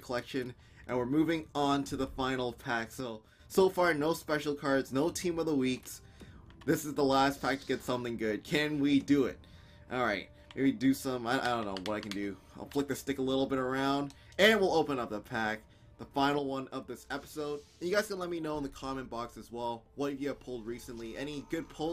collection, and we're moving on to the final pack. So, so far, no special cards, no Team of the Weeks. This is the last pack to get something good. Can we do it? Alright, maybe do some, I, I don't know what I can do. I'll flick the stick a little bit around, and we'll open up the pack the final one of this episode. And you guys can let me know in the comment box as well what you have pulled recently. Any good pulls